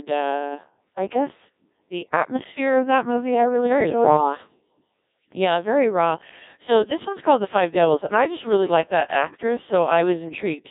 uh, I guess the atmosphere of that movie. I really it's very enjoyed. raw. Yeah, very raw. So this one's called The Five Devils, and I just really like that actress. So I was intrigued to